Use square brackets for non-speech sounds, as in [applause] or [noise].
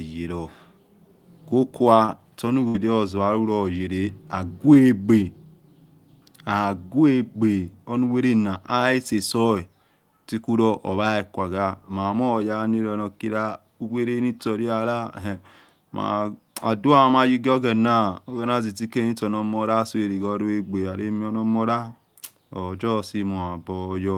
kokua shonu wele ozalulo wele agwegbe agwegbe hunu welena nalasor tihulor orakwogha mamor oyanilor nokila uwelenisholo aya la [hesitation] adua mayighio oghena itsike nishonomolar swie ilighor lor egbe oh hu justi muhabobhiour.